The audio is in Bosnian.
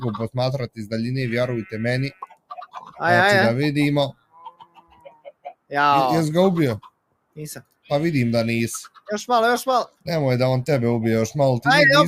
posmatrati iz daljine, vjerujte meni. Aj, aj, aj. Znači da vidimo. Jao. Jesi ga ubio? Nisam. Pa vidim da nisi. Još malo, još malo. Nemoj da on tebe ubije još malo, ti nije nisi